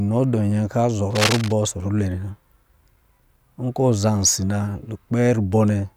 nɔ dɔ̄ nyɛ kɔ̄ a zɔrɔ ruwe ɔsɔ̄ rabɔ nnɛ na nkɔ̄ zan nsi na lukpa rubɔ nnɛ